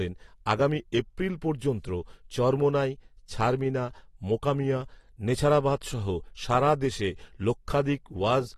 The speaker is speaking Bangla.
বলেন, আগামী এপ্রিল পর্যন্ত চরমোনাই, ছারছিনা, মোকামিয়া, নেছারাবাদসহ সারা দেশে লক্ষাধিক ওয়াজ